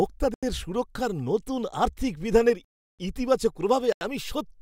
ভোক্তাদের সুরক্ষার নতুন আর্থিক বিধানের ইতিবাচক প্রভাবে আমি সত্যিই